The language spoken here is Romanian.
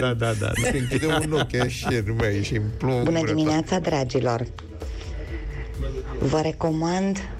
da, da, da. Vi se închide un ochi așa, nu mai și îmi plouă Bună dimineața, dragilor! Vă recomand